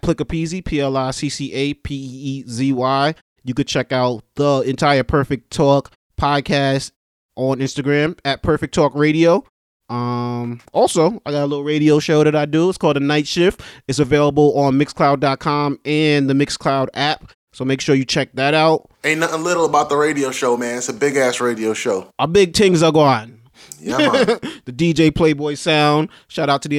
Pliccapeezy, P L I C C A P E E Z Y. You could check out the entire Perfect Talk podcast on Instagram at Perfect Talk Radio. Um, also, I got a little radio show that I do. It's called The Night Shift. It's available on Mixcloud.com and the Mixcloud app. So make sure you check that out. Ain't nothing little about the radio show, man. It's a big ass radio show. A big things are going. Yeah, the DJ Playboy sound. Shout out to the